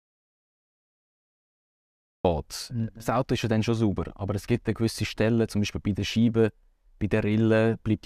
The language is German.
lässt. Mhm. Das Auto ist ja dann schon sauber, aber es gibt gewisse Stellen, zum Beispiel bei den Scheiben, bei den Rillen bleibt